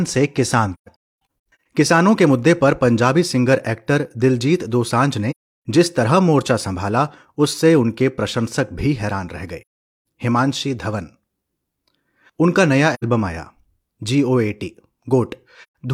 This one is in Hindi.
से किसान तक किसानों के मुद्दे पर पंजाबी सिंगर एक्टर दिलजीत दोसांझ ने जिस तरह मोर्चा संभाला उससे उनके प्रशंसक भी हैरान रह गए हिमांशी धवन उनका नया एल्बम आया जी ओ ए टी गोट